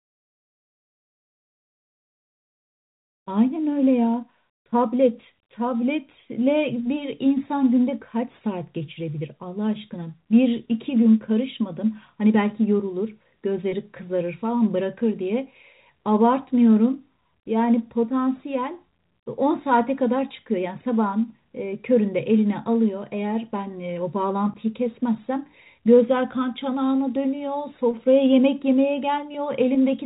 Aynen öyle ya. Tablet, tabletle bir insan günde kaç saat geçirebilir Allah aşkına? Bir iki gün karışmadım. Hani belki yorulur, gözleri kızarır falan bırakır diye Abartmıyorum. Yani potansiyel 10 saate kadar çıkıyor. Yani sabahın e, köründe eline alıyor. Eğer ben e, o bağlantıyı kesmezsem gözler kan çanağına dönüyor. Sofraya yemek yemeye gelmiyor. Elindeki